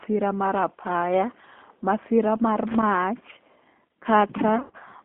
masira mar apaya, masira mar mach kata